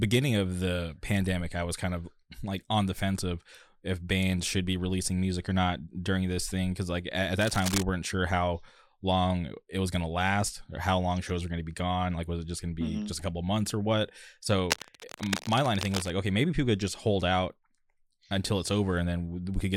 beginning of the pandemic, I was kind of like on the fence of if bands should be releasing music or not during this thing because like at, at, that time we weren't sure how long it was going to last or how long shows were going to be gone like was it just going to be mm-hmm. just a couple months or what so my line of thing was like okay maybe people could just hold out until it's over and then we, we could get